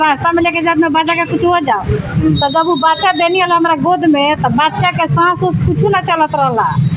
रास्ता में लेके जा बच्चा के कुछ हो जाओ हम्म। तो जब वो बच्चा देनी हमारा गोद में तो बच्चा के सांस उस कुछ ना चलत रहा